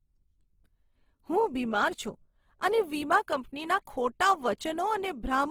હું બીમાર છું અને વીમા કંપનીના ખોટા વચનો અને ભ્રામક